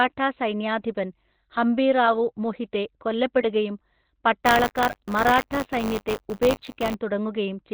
സൈന്യാധിപന്‍ ഹംബീറാവു മൊഹിതെ കൊല്ലപ്പെടുകയും പട്ടാളക്കാര്‍ മറാഠാ സൈന്യത്തെ ഉപേക്ഷിക്കാൻ തുടങ്ങുകയും